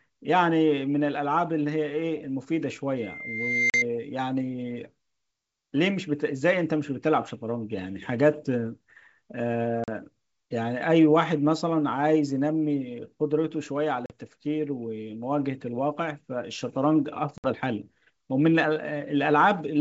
يعني من الألعاب اللي هي إيه المفيدة شوية ويعني ليه مش بت... إزاي أنت مش بتلعب شطرنج يعني حاجات آه يعني أي واحد مثلا عايز ينمي قدرته شوية على التفكير ومواجهة الواقع فالشطرنج أفضل حل ومن الأل- الألعاب